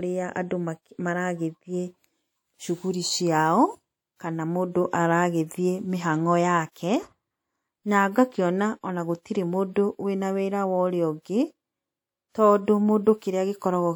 kũrĩa andũ maragĩthĩĩ cuguri ciao kana mũndũ aragĩthĩĩ mĩhang'o yake, na ngakĩona ona gũtĩrĩ mũndũ wina wĩra wa ũrĩa ũngĩ, tondũ mũndũ kĩrĩa gĩkoragwo